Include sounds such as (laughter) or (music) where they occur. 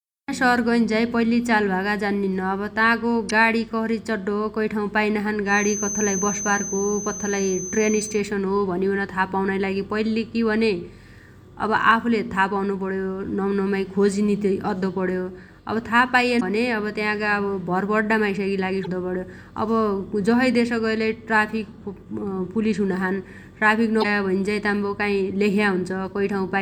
शहर गैन्झाइ पैल्ली चाल भाका जान्निन्न । अब तागो गाडि कसरी चड्डो हो कै ठाउ पाइनाछन् गाणी कथ्थलाइ बसपार्क हो कथ्थलाइ ट्रेन स्टेशन हो भनिबन था पाउनाइ लागि पैल्लि कि भने अब आफुले था पाउनु पण्यो । नम्ननमाइ खोजनिती अद्दो पण्यो । अब था पाइएन भने अब त्यागा अब भरपड्डा माइसगी लागि सोद्दो पण्यो । अब जसइ देश गएलै ट्राफिक (hesitation) पुलिस हुनाछन् । ट्राफिक नभया भैन्झाइ ताम्बो काइ लेख्या हुन्छ कै ठाउ